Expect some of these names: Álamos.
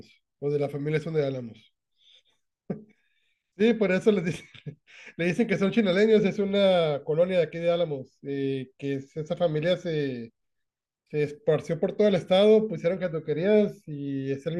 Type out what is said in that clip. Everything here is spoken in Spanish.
o de la familia son de Álamos. Sí, por eso les dicen, le dicen que son chinaleños, es una colonia de aquí de Álamos, eh, que es- esa familia se Se esparció por todo el estado, pusieron cantoquerías y es el